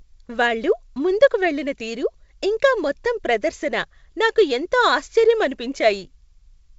వాళ్ళు ముందుకు వెళ్ళిన తీరు, ఇంకా మొత్తం ప్రదర్శన నాకు ఎంతో ఆశ్చర్యం అనిపించాయి.